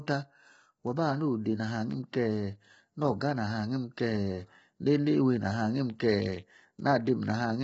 ta waba ahani odey naha angim kee nor orga naha angim kee' nyedei iwim naha angim kee' na adimm naha angiim